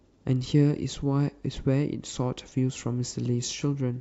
and here is where IT sought views from Mr Lee's children